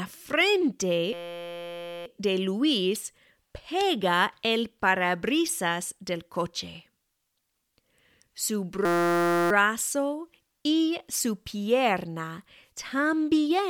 frente de Luis pega el parabrisas del coche. Su brazo y su pierna también